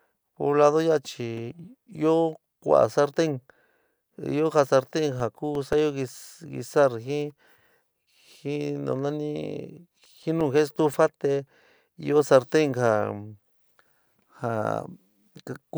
poblado ya´a chii io kua´a sartén, ioga sartén kuu sa´ayo guisar, ji nuu nani jií nuu estuu te io sartén ja ku